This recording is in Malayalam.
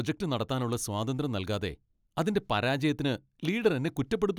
പ്രൊജക്റ്റ്‌ നടത്താനുള്ള സ്വാതന്ത്ര്യം നൽകാതെ അതിന്റെ പരാജയത്തിന് ലീഡർ എന്നെ കുറ്റപ്പെടുത്തുന്നു.